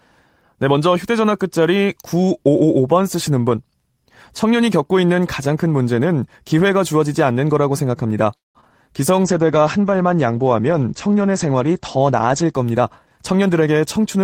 네, 먼저 휴대전화 끝자리 9555번 쓰시는 분. 청년이 겪고 있는 가장 큰 문제는 기회가 주어지지 않는 거라고 생각합니다. 기성세대가 한 발만 양보하면 청년의 생활이 더 나아질 겁니다. 청년들에게 청춘을